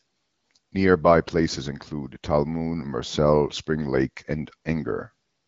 Nearby places include Talmoon, Marcell, Spring Lake, and Inger.